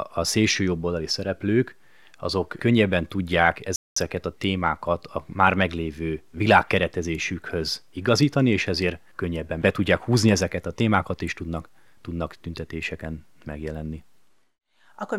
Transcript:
a szélső jobboldali szereplők azok könnyebben tudják ezeket a témákat a már meglévő világkeretezésükhöz igazítani, és ezért könnyebben be tudják húzni ezeket a témákat, és tudnak, tudnak tüntetéseken megjelenni. Akkor